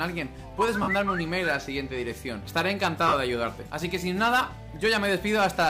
alguien, puedes mandarme un email a la siguiente dirección. Estaré encantado de ayudarte. Así que sin nada, yo ya me despido hasta la